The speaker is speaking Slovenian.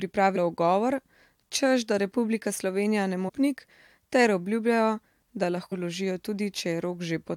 pripravilo ugovor, češ da Republika Slovenija ne upnik, ter obljubljajo, da lahko vložijo, tudi če je rok že